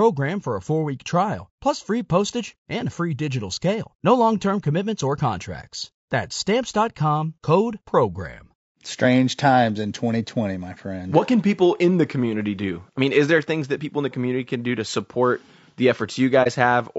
PROGRAM for a four week trial, plus free postage and a free digital scale. No long term commitments or contracts. That's Stamps.com code PROGRAM. Strange times in 2020, my friend. What can people in the community do? I mean, is there things that people in the community can do to support the efforts you guys have